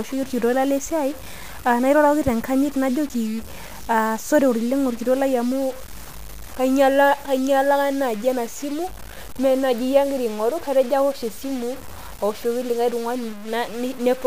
arashu orkitok lai le siai, nairoroki te nkanyit najoki aa sore oleng orkirok aai amu kainyala kainyalaka nai ena simu, meeyie nai agira aingoru katejo aoshoki simu naoshoki likae tungani